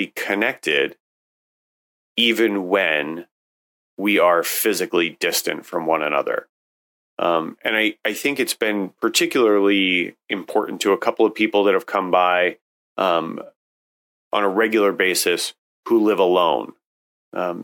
connected even when we are physically distant from one another. Um, and I, I think it's been particularly important to a couple of people that have come by um, on a regular basis who live alone. Um,